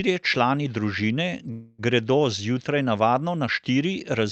člani družine gredo zjutraj navadno na štiri